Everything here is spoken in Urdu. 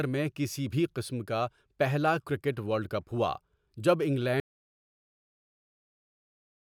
میں کسی بھی قسم کا پہلا کرکٹ ورلڈ کپ ہوا جب انگلینڈ